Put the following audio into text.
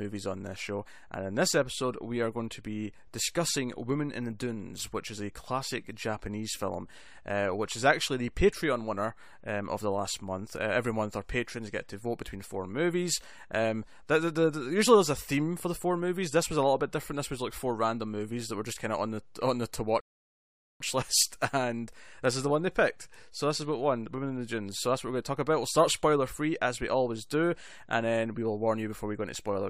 movies on this show. And in this episode, we are going to be discussing Women in the Dunes, which is a classic Japanese film, uh, which is actually the Patreon winner um, of the last month. Uh, every month, our patrons get to vote between four movies. Um, the, the, the, usually, there's a theme for the four movies. This was a little bit different. This was like four random movies that were just kind of on the on the to watch list, and this is the one they picked. So this is what one Women in the Dunes. So that's what we're going to talk about. It We'll start spoiler free as we always do, and then we will warn you before we go into spoilers.